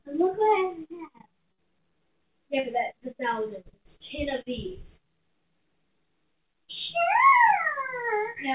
because look what I have. Yeah, but that's a thousand. It's ten of these. Sure. Now